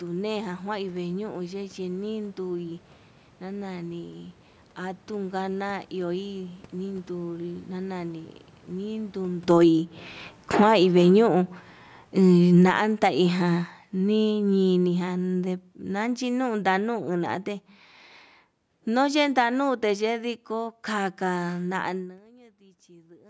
Tuñejan kuai viñon yei ñinindui ndanani, atun ngana iho hi ninduu ndanani ndiduoi kuai vee ñon undan ndaiján ñanini jan, ndenachi nduu ndanuna nate ndun yendanute ndiko kaka na'a nañunu ndichi